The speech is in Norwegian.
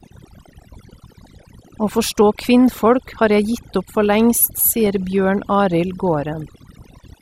«Å forstå kvinnfolk, har jeg gitt opp for lengst», sier Bjørn Arild Gården.